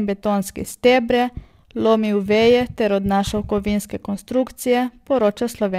in betonske stebre, lomil veje ter odnašal kovinske konstrukcije, poroča